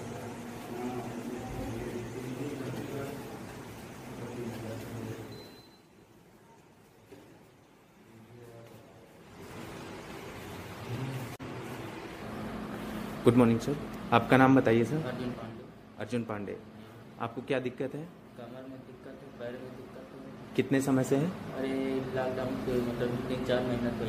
morning sir आपका नाम बताइए सर अर्जुन पांडे अर्जुन पांडे आपको क्या दिक्कत है कमर में दिक्कत है पैर में दिक्कत है कितने समय से है मतलब तीन चार